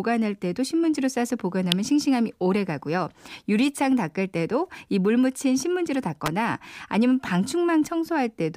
보관할 때도 신문지로 싸서 보관하면 싱싱함이 오래 가고요. 유리창 닦을 때도 이 물 묻힌 신문지로 닦거나 아니면 방충망 청소할 때도